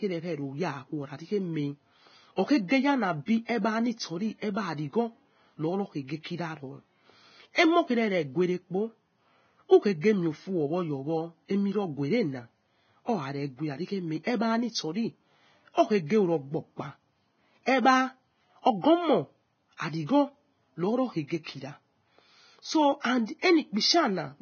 erokhuo khacikheme oegheke ya bil egba lisohi orgheke rebil egba-saligwo omoghereere ghue rekpo ukhugheke miofu yowo ehin yoguere ha owa neg huere khaci eeyie egbalisohi orghueke iko-gbokia egba si orgomo ahgwo loroekhegekira audi ahikias hoin na